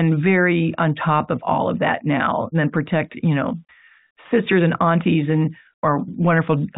and very on top of all of that now. And then protect, you know, sisters and aunties and or wonderful